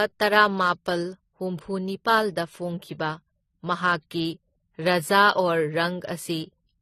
ꯇꯔꯥꯃꯥꯄꯜ ꯍꯨꯝꯐꯨ ꯅꯤꯄꯥꯜꯗ ꯐꯣꯡꯈꯤꯕ ꯃꯍꯥꯛꯀꯤ ꯔꯥꯖꯥ ꯑꯧꯔ ꯔꯪꯛ ꯑꯁꯤ